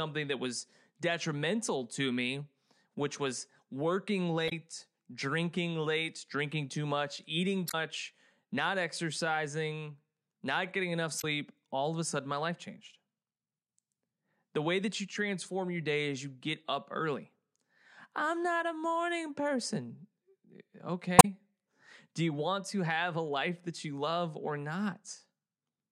something that was detrimental to me, which was working late, drinking late, drinking too much, eating much, not exercising, not getting enough sleep, all of a sudden my life changed. The way that you transform your day is you get up early. I'm not a morning person. Okay. Do you want to have a life that you love or not?